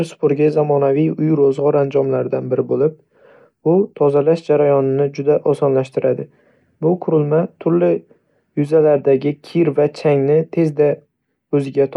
supurgi zamonaviy uy-ro'zg'or anjomlaridan biri bo'lib, u tozalash jarayonini juda osonlashtiradi. Bu qurilma turli yuzalardagi kir va changni tezda o'ziga